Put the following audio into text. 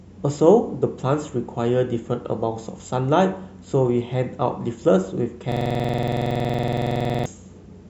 also the plants require different amounts of sunlight so we hand out leaflets with care